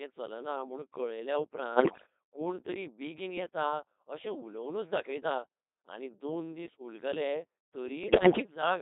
चलना म्हूण कळयल्या उपरांत कोणतरी बेगीन येता अशें उलोवनूच दाखयता आनी दोन दीस उलगले तरीय तांची जाग